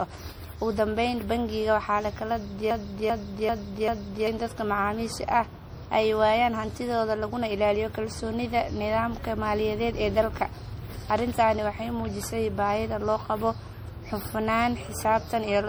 Ugu dambeyn bangiga waxa la kala diray in dadka macaamiisha ah ay waayaan hantidooda laguna ilaaliyo kalsoonida nidaamka maaliyadeed ee dalka. Arintani waxay muujisay baahida loo qabo hufnaan, xisaabtan, iyo